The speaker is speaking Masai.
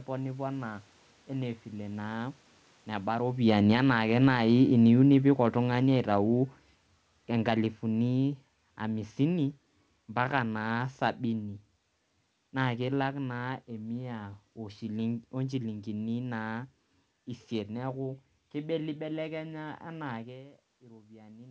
keponiponaa enee file naa nebaa iropiyiani anaake nai iniyieu nipik oltungani aitayu enkalifuni hamsini mpaka naa sabini naa kelak naa emia onchilingini naa isiet neku kibelebelekenya anaake iropiyiani